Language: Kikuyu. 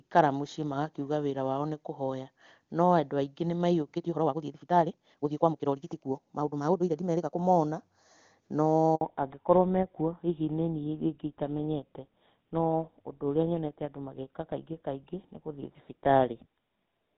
muciĩ magakiuga wĩra wao nĩ kũhoya. No andũ aingĩ nĩmaiyũkĩtĩe ũhoro wa thibitarĩ, gũthiĩ kwamũkĩra ũrigiti kuo. Maũndũ ma ndũire ndimerĩga kũmona, no, angĩkorwo me kuo hihi niniĩ rĩngĩ itamenyete, no ũndũ ũrĩa nyonete andũ Magĩka kaingĩ kaingĩ, nĩgũthiĩ thibitarĩ.